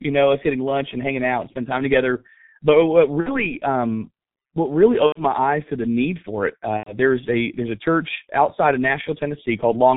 you know, us getting lunch and hanging out and spend time together. But what really, um, what really opened my eyes to the need for it, uh, there's a there's a church outside of Nashville, Tennessee called Long